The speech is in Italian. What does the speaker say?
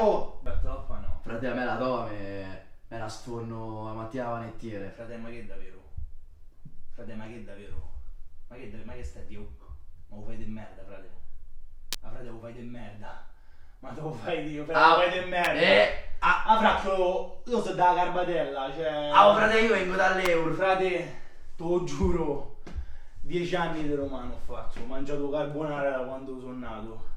oh. La toppa no. Frate, a me la toppa me, me la sforno a Mattia Vanettiere. Frate, ma che è davvero? Frate, ma che è davvero? Ma che, ma che stai Dio? Ma lo fai di merda, frate. Ma ah, frate, lo fai di merda. Ma lo fai Dio, frate, ah. lo fai di merda. Eh. Ah, ah frate, io, io sono dalla Garbatella, cioè... Ah, oh, frate, io vengo dall'Euro. Frate, te lo giuro, dieci anni di romano ho fatto, ho mangiato carbonara da quando sono nato.